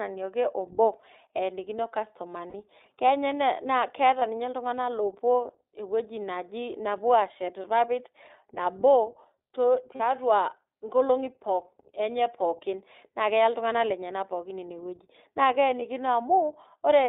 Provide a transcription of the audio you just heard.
obo eenikino irkastumani, keeta ninye iltung'ana oopuo ewueji neepuo aashetie irpapit nabo tiatua nkolong'i enye pooki naa keya iltung'ana lenyena pookin ine wueji. naa keenikino amuu ore